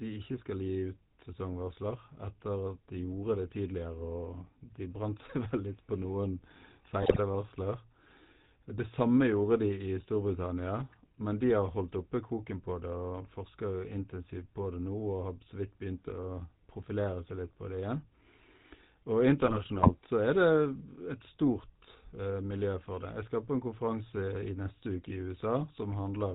de ikke skal gi ut sesongvarsler etter at de gjorde det tidligere, og de brant seg vel litt på noen feile varsler. Det samme gjorde de i Storbritannia men de har holdt oppe koken på det og forsker intensivt på det nå og har så vidt begynt å profilere seg litt på det igjen. Og internasjonalt så er det et stort eh, miljø for det. Jeg skal på en konferanse i neste uke i USA som handler